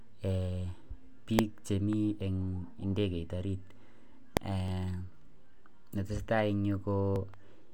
bik chemi en indekeit orit netesetai en ireyu ko